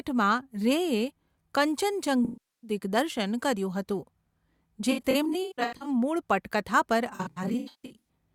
બાસઠમાં રેએ કંચનજંઘાનું દિગ્દર્શન કર્યું હતું, જે તેમની પ્રથમ મૂળ પટકથા પર આધારિત હતી,